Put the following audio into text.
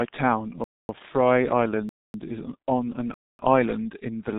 town of Frye Island is on an island in the